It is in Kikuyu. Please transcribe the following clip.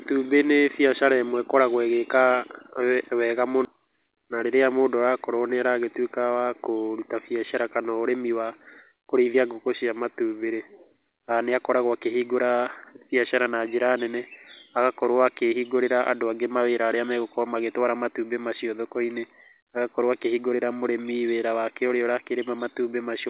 matũmbĩ nĩ biacara ĩmwe ĩkoragwo ĩgĩ ĩka wega mũno, na rĩrĩa mũndũ arakorwo nĩ aragĩtũĩka kũrũta bĩashara kana ũrĩmĩ wa kũreĩthĩa gũkũ cĩa matũmbĩ rĩ, nĩakoragwo akĩhĩngũra biacara na njĩra nene, agakorwo akĩhingũrĩra andũ angĩ mawĩra arĩa magũkorwo magĩtwara matũmbĩ macĩo thoko inĩ, agakorwo akĩhingũrĩra mũrĩmĩ wĩra wake ũrĩa ũrakĩrĩma matũmbĩ macio